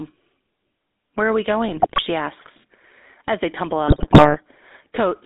Where are we going? she asks, as they tumble out of the bar, coats,